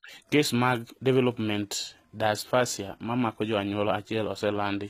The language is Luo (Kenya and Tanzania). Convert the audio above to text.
Kes mag development dysphasia mamako jo anyuola achiel oselandi